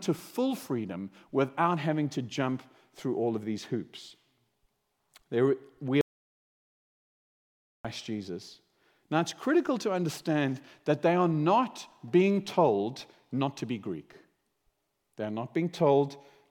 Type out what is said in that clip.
into full freedom without having to jump through all of these hoops. There, we Christ Jesus. Now, it's critical to understand that they are not being told not to be Greek. They are not being told